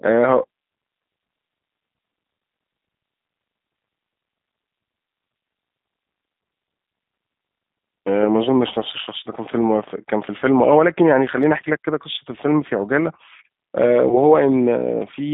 آه، آه، ما اظنش نفس الشخص ده كان فيلم كان في الفيلم اه ولكن يعني خليني احكي لك كده قصه الفيلم في عجاله آه، وهو ان آه، في